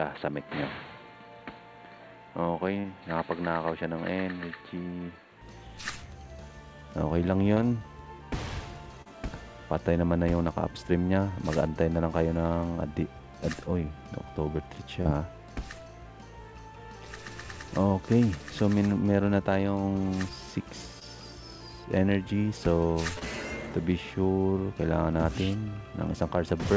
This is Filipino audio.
sa mech nyo. Okay, nakapag nakapagnakaw siya ng energy. Okay lang yun. Patay naman na yung naka-upstream niya. Mag-antay na lang kayo ng at, oy, October 3 siya ah. Okay, so min meron na tayong 6 energy. So, to be sure, kailangan natin ng isang card sa bird